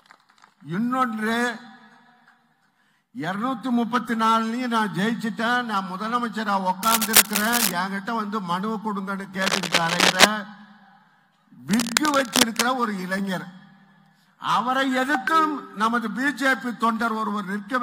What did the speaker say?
இன்னொன்று இருநூத்தி முப்பத்தி நாலுலயும் நான் ஜெயிச்சுட்டேன் நான் முதலமைச்சரா உக்காந்து இருக்கிறேன் என்கிட்ட வந்து மனுவை கொடுங்கன்னு கேட்டுக்கிட்டு அலையிற விக்கு வச்சிருக்கிற ஒரு இளைஞர் அவரை எதிர்த்தும் நமது பிஜேபி தொண்டர் ஒருவர் நிற்க